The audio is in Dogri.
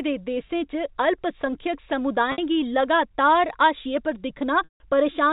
दे देसें च अल्पसंख्यक समुदाएं गी लगातार हाशिये पर दिक्खना परेशान